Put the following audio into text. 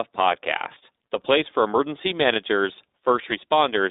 podcast, the place for emergency managers, first responders,